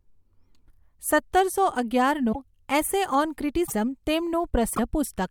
સત્તરસો અગિયારનું essay on criticism તેમનું પ્રસિદ્ધ પુસ્તક